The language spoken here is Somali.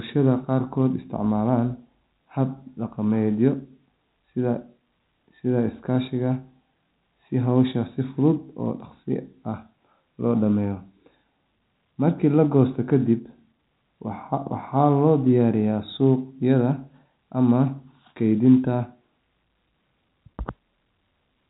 bulshada qaarkod isticmalan, xab daqamedyo sidha iskashiga, si xowshaa sii fudud oo dagsi ah lodameyo, marki lagoosto kadib waxa lodiyariya sugyada ama keydinta.